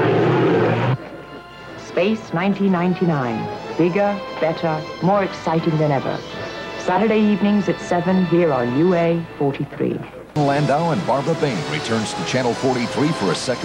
Space 1999. Bigger, better, more exciting than ever. Saturday evenings at 7 here on UA 43. Landau and Barbara Bain returns to Channel 43 for a second